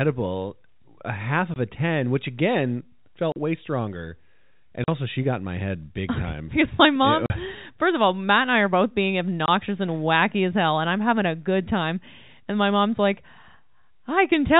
edible, a half of a 10, which again felt way stronger. And also, she got in my head big time. because my mom, first of all, Matt and I are both being obnoxious and wacky as hell, and I'm having a good time. And my mom's like, I can tell